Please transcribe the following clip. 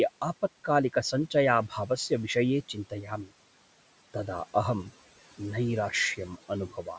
आपत्कालिकसञ्चयाभावस्य विषये चिन्तयामि तदा अहं नैराश्यम् अनुभवामि।